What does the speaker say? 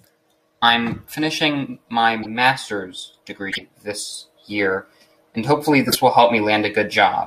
I'm finishing my masters degree this year and hopefully this will help me land a good job.